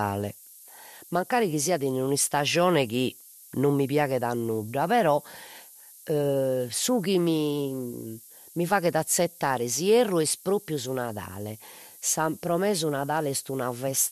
Nadale, mancari chi siat in un'istajone chi non mi piaghet a nudda però su chi mi mi faghet azzettare s'ierru est propriu su Nadale, sa pro me su Nadale est una